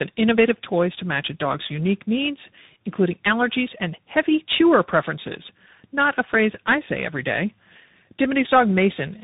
and innovative toys to match a dog's unique needs, including allergies and heavy chewer preferences. Not a phrase I say every day. Dimity's dog Mason,